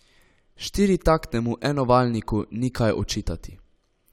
Štiritaktnemu enovaljniku ni kaj očitati.